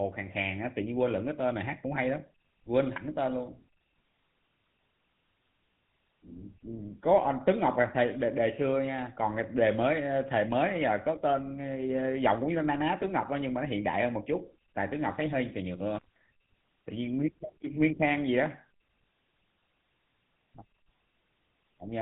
ồ, khàn khàn á tự nhiên quên lẫn cái tên này hát cũng hay lắm quên hẳn cái tên luôn Ừ, có anh Tuấn Ngọc là thầy đề, đề xưa nha còn cái đề mới ờ, thầy mới bây giờ có tên ờ, giọng cũng như na ná Tuấn Ngọc á, nhưng mà nó hiện đại hơn một chút tại Tuấn Ngọc thấy hơi kỳ nhựa tự nhiên Nguyên, Nguyên Khang gì đó không